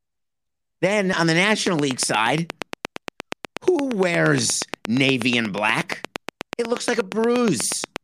Then on the National League side, who wears navy and black? It looks like a bruise.